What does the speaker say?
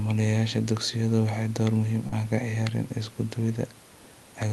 Maamulayaasha dugsiyadu waxay door muhiim ah ka ciyaareen isku duwidda